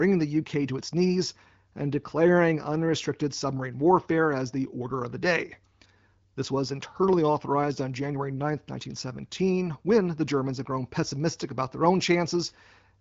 bringing the UK to its knees and declaring unrestricted submarine warfare as the order of the day. This was internally authorized on January 9, 1917, when the Germans had grown pessimistic about their own chances